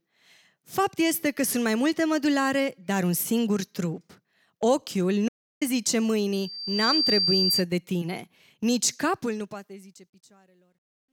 Fapt este că sunt mai multe mădulare, dar un singur trup. Ochiul nu zice mâinii, n-am trebuință de tine. Nici capul nu poate zice picioarelor,